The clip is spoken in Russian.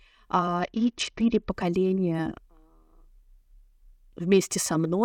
А, и четыре поколения вместе со мной